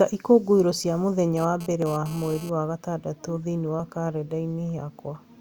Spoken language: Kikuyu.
ikũngũĩro cia mũthenya wa mbere wa mweri wa gatandatũ thĩinĩ wa kalendarĩ yakwa